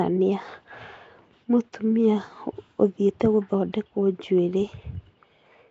ĩronania mũtumia ũthiĩte gũthondekwo njuĩrĩ,